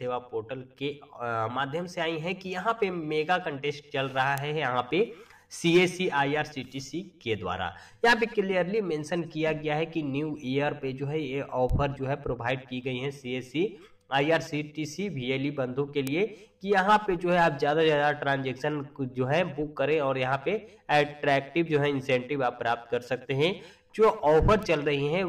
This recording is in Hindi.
सेवा पोर्टल के माध्यम से आई है कि यहाँ पे मेगा कंटेस्ट चल रहा है यहाँ पे सी ए सी आई आर सी टी सी के द्वारा यहाँ पे क्लियरली मेंशन किया गया है कि न्यू ईयर पे जो है ये ऑफर जो है प्रोवाइड की गई है C S C I R C T C V L E बंधु के लिए कि यहाँ पे जो है आप ज़्यादा से ज़्यादा ट्रांजेक्शन जो है बुक करें और यहाँ पे अट्रैक्टिव जो है इंसेंटिव आप प्राप्त कर सकते हैं जो ऑफर चल रही हैं